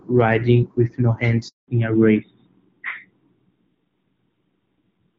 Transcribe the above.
riding with no hands in a race.